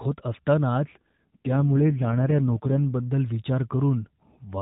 होत असतानाच त्यामुळे जाणाऱ्या नोकऱ्यांबद्दल विचार करून